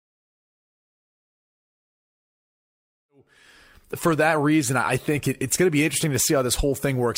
picked the Minnesota Vikings, right? Like, there's no way they're going to let him do that. So, for that reason, I think it, it's going to be interesting to see how this whole thing works